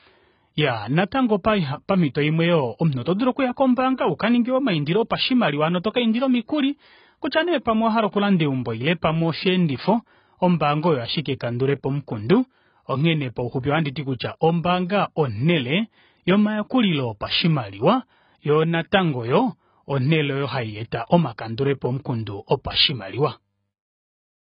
Iyaa natango pamito imwe yoo omunhu otodulu okuya kombaanga okaninge yoo omaindilo opashimaliwa hano toka indila omikuli kutya nee pamwe owa hala okulanda eumbo ile pamwe osheendifo ombaanga oyo ashike ekandulepo lomukundu, ongheene pauxupi ohanditi kutya, ombaanga onele yomayakulilo opashimaliwa yoo natango yoo onele oyo hayeeta omakandulepo omukundu opashimaliwa.